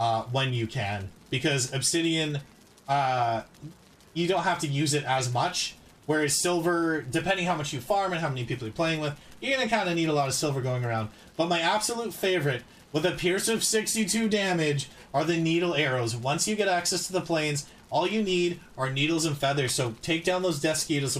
uh, when you can because obsidian uh, you don't have to use it as much Whereas silver, depending how much you farm and how many people you're playing with, you're going to kind of need a lot of silver going around. But my absolute favorite, with a pierce of 62 damage, are the needle arrows. Once you get access to the plains, all you need are needles and feathers. So take down those death the